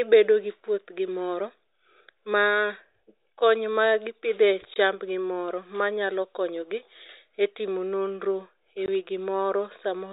gibedo gi puothgi moro ma kony ma gipidhe chambgi moro manyalo konyogi e timo nonro e wii gimoro samoro